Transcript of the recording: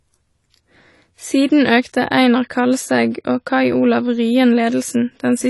Siden økte Einar Kalsæg og Kai Olav Ryen ledelsen, den